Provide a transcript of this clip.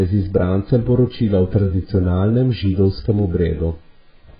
z izbrancem poročila v tradicionalnem židovskem obredu.